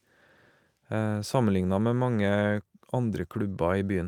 Sammenligna med mange andre klubber i byen.